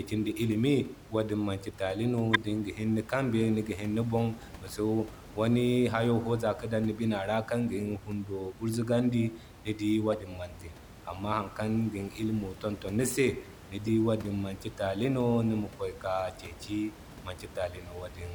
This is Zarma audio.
keki ŋda illimi wadin manki taali no dinga hini ni kambe niga hini ni boŋ. Masi kway ki hayo fo za ki dan ni bina ra kaŋ gin fundo gurguzandi ni dii wadin mante. Amma hari kan gin illimo tonto ni se ni dii wadin manti taali no nima kway ka keki, maki taali no wadin.